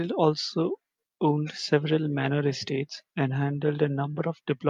also owned several manor estates and handled a number of